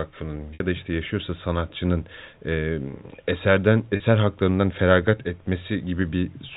Vakfı'nın ya da işte yaşıyorsa sanatçının e, eserden eser haklarından feragat etmesi gibi bir